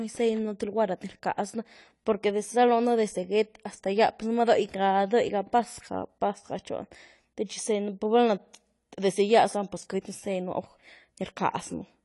ný gyzeny nú th lugar lat rkaz nú porque gizáloh nu’ desde gét, hasta gýa, per numá dóigá-dóigá pas ga-pas gá txón te txi gyzeny nú, per valná desde gýa zaloh nu’ pues queity nú gyzeny nú hor ni rcaz nú.